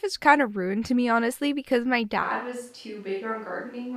is kind of ruined to me, honestly, because my dad was too big on gardening when